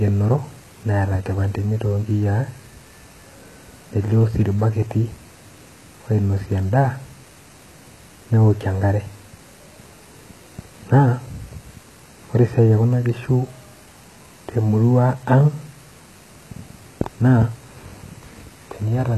naikenoro neeta nkipandeni tonkiyiaa, elio si irbaketi oinosie endaa, neokie enkare. Naa, ore esiai ekuna kishu temurua ang, naa, teniata